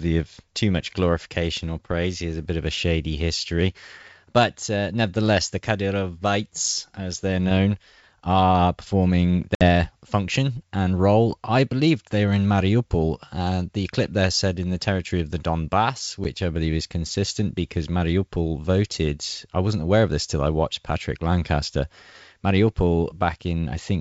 of too much glorification or praise. He has a bit of a shady history. But uh, nevertheless, the Kadyrovites, as they're known, are performing their function and role. I believed they were in Mariupol. and uh, the clip there said in the territory of the Donbass, which I believe is consistent because Mariupol voted. I wasn't aware of this till I watched Patrick Lancaster. Mariupol back in, I think,